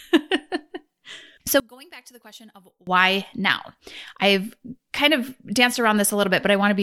So, going back to the question of why now, I've kind of danced around this a little bit, but I want to be